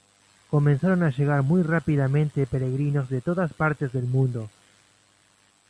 Comenzaron a llegar muy rápidamente peregrinos de todas partes del mundo.